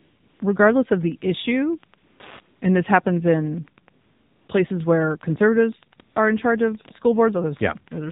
regardless of the issue, and this happens in places where conservatives are in charge of school boards, others, yeah. others